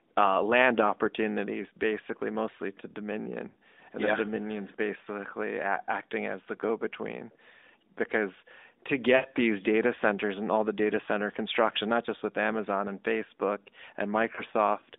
uh, land opportunities basically mostly to Dominion. And yeah. then Dominion's basically a- acting as the go between because to get these data centers and all the data center construction, not just with Amazon and Facebook and Microsoft,